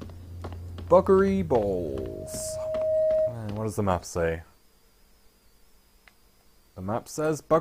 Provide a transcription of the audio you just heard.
Buggery balls. Uh, what does the map say? The map says